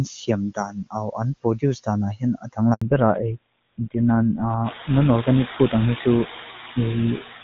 siam dan, au an produce dan ahin adang lam dira e. Ntu nan non-organic food an hi tsu i